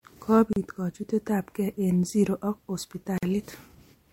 kobit kachutet ab kei eng zero ak hosiptalit